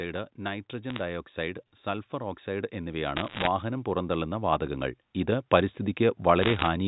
Nitrogen dioxide sulphur oxide എന്നിവയാണ് വാഹനം പുറന്തള്ളുന്ന വാതകങ്ങൾ. ഇത് പരിസ്ഥിതിക്കു വളരേ